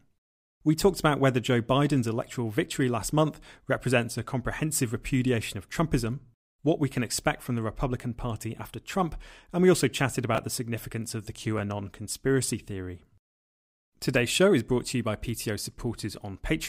We talked about whether Joe Biden's electoral victory last month represents a comprehensive repudiation of Trumpism, what we can expect from the Republican Party after Trump, and we also chatted about the significance of the QAnon conspiracy theory. Today's show is brought to you by PTO supporters on Patreon